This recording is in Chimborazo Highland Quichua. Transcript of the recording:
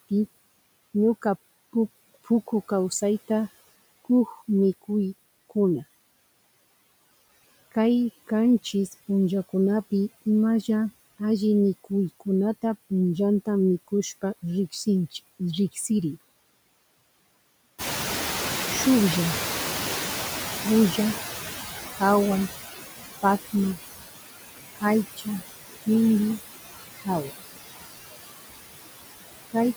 ñuka puk puku kawsayta kuk mikuy kuna kay kanchis punllakunapi imalla alli mikuykunta punllata mikuyta rikshinchik riksiri shuklla, kulla, jawa, patma, aycha, tingui, jawa, kay